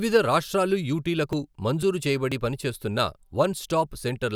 వివిధ రాష్టాలు యుటీలకు మంజూరు చేయబడి పనిచేస్తున్న వన్ స్టాప్ సెంటర్ల